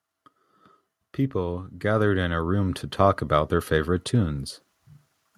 People gathered in a room to talk about their favorite tunes.